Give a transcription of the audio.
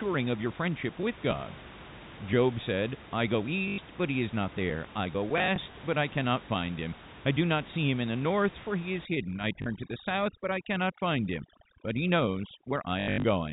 maturing of your friendship with God. Job said, I go east, but he is not there. I go west, but I cannot find him. I do not see him in the north, for he is hidden. I turn to the south, but I cannot find him. But he knows where I am going.